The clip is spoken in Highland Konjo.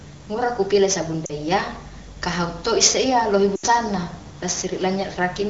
ngura ku pile sabung dayya ka hau to isse iya, lohe busanna, lassiri lannya rakinna